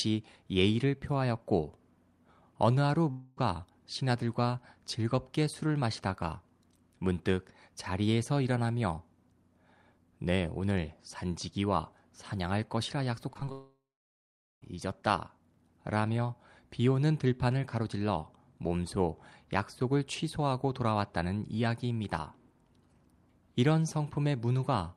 예의를 표하였고 어느 하루 문우가 신하들과 즐겁게 술을 마시다가 문득 자리에서 일어나며 네, 오늘 산지기와 사냥할 것이라 약속한 잊었다 라며 비오는 들판을 가로질러 몸소 약속을 취소하고 돌아왔다는 이야기입니다. 이런 성품의 문우가